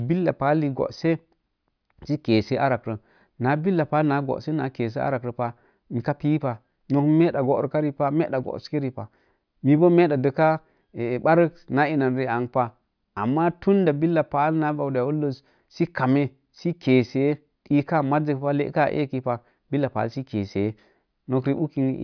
billa pal lə goose sə kesse arakree billa pal na goo sə nakə kessee anrak voo pah, ika pepah, nok n meda dəkka bark naa inan riiempah, ama tunda billa pal naa baude a ulləz sə kame sə keesee, leekaa mazəkpah, leekaa ee kipah. Nok riik upi